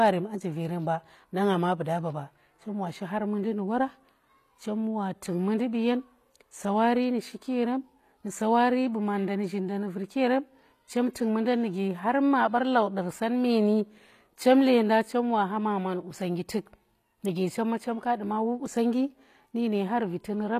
barem aa nje verem ba, nanga ma bu daba ba, chem wa shi har mundi nu wora chem wa tuk mundi buyen isawa ri nu shiki yerem nu shawari bu man nda nu zhaida nu vurki yerem chhem tuk mundan nuge har ma bar laudar san meeni chem leenda chem wa kha ma man qusongnggi tuk, nuge chem me chem ka duma wuu qusongnggi ni ne har vitini